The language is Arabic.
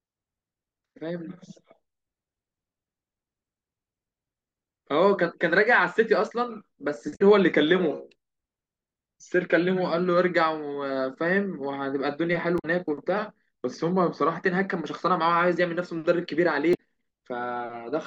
فاهم اه كان كان راجع على السيتي اصلا بس هو اللي كلمه السير كلمه وقال له ارجع وفاهم وهتبقى الدنيا حلوه هناك وبتاع بس هم بصراحه تين هاج كان مشخصنها معاه عايز يعمل نفسه مدرب كبير عليه فده